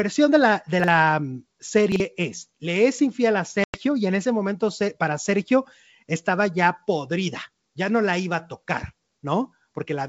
versión de la, de la mm, serie es, le es infiel a Sergio y en ese momento para Sergio estaba ya podrida, ya no la iba a tocar, ¿no? Porque la